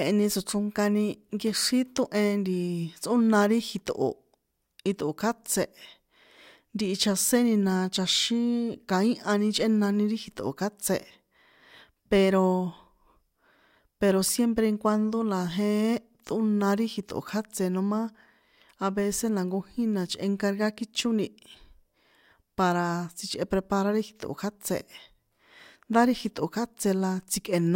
Jeheni tsochronkani nkexrín ṭohe tsꞌóna ri jiṭo̱, iṭꞌo̱ kjátsé, ntihi chjaséni na chaxín kaínhani chꞌénani ri iṭꞌo̱ kjátse, pero, pero siempre i cuando la jeén, ṭꞌóna ri jiṭꞌo̱ kjátse a nomá a vece na nkojíni na chꞌe encarga kóchoni para sichꞌe preparar ti jiṭꞌ´o̱ kjátsé, ndá jiṭꞌo̱ kjátsé la tsikꞌe̱nani